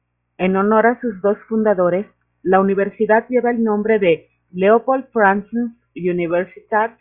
En honor a sus dos fundadores, la universidad lleva el nombre de "Leopold-Franzens-Universität